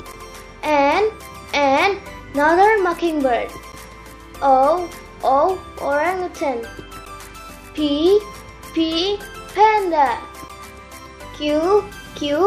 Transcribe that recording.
N N northern mockingbird O O orangutan P P panda Q Q